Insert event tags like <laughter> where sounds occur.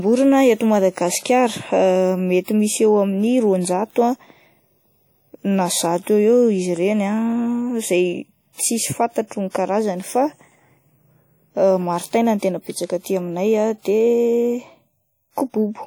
eto Madagasikara <hesitation> mety misy eo amin'ny roanjato ah na zato eo eo izy ireny ah izay tsisy fantatro ny karazany fa <hesitation> martaina no tena betsaka aty aminay de kobobo.